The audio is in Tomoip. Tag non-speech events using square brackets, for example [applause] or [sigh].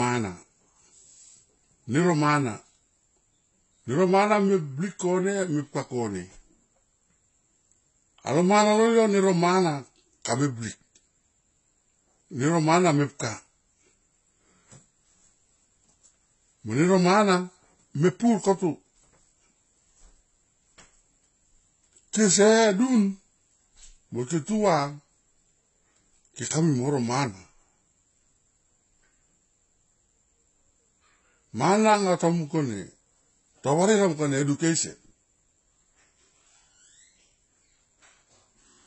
mana nero mana, nero mana me blik kone mepka kone. Alo mana lol yo ne ro mana ka me blik nero mana mepka mone ro mana me pur koto, [noise] kese dun mo ike tua ke kamui mo ro mana. Mana nga ta mungkone, ta varie komna education [noise]